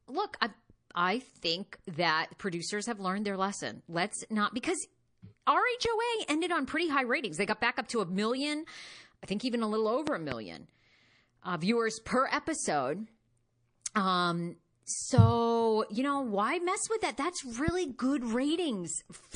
look, I I think that producers have learned their lesson. Let's not because RHOA ended on pretty high ratings. They got back up to a million, I think even a little over a million uh, viewers per episode. Um, so, you know, why mess with that? That's really good ratings for